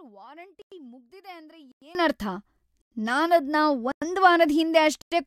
Warranty ಮುಗ್ದಿದೆ ಅಂದ್ರೆ ಏನರ್ಥ?!ನಾನದ್ನ ಒಂದ್ವಾರದ್‌ ಹಿಂದೆ ಅಷ್ಟೇ ಕೊಂಡ್ಕೊಂಡಿದ್ದಿದ್ದು!